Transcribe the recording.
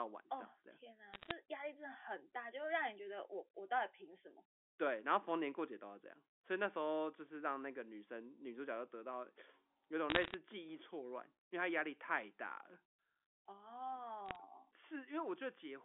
晚上。哦，天哪，这压力真的很大，就让人觉得我我到底凭什么？对，然后逢年过节都要这样。所以那时候就是让那个女生女主角就得到，有种类似记忆错乱，因为她压力太大了。哦，是因为我觉得结